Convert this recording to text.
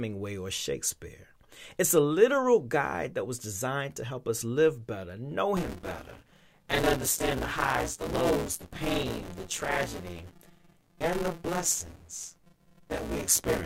Hemingway or Shakespeare. It's a literal guide that was designed to help us live better, know Him better, and understand the highs, the lows, the pain, the tragedy, and the blessings that we experience